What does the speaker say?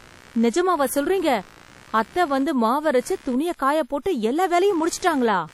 நிஜமாவா சொல்றீங்க, அத்தை வந்து மாவரைச்சு, துணி காய போட்டு எல்லா வேலையும் முடிச்சுட்டாங்களா?